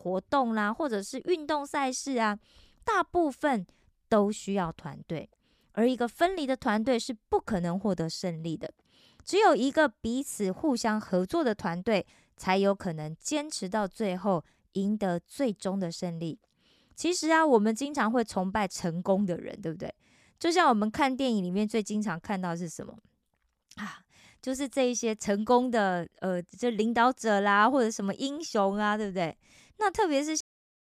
活动啦，或者是运动赛事啊，大部分都需要团队。而一个分离的团队是不可能获得胜利的，只有一个彼此互相合作的团队，才有可能坚持到最后。赢得最终的胜利。其实啊，我们经常会崇拜成功的人，对不对？就像我们看电影里面最经常看到是什么啊？就是这一些成功的呃，这领导者啦，或者什么英雄啊，对不对？那特别是国